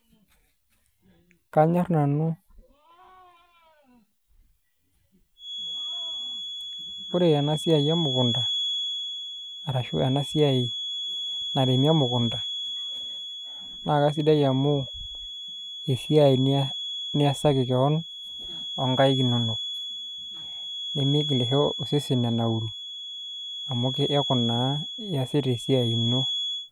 Kanyorr nanu ore ena siai emukunda arashu ena siai nairemi emukunda naa kasidai amu esiai niasaki keon ookaik inonok nemiigil aisho osesen enauru amu eeku naa iasita esiai ino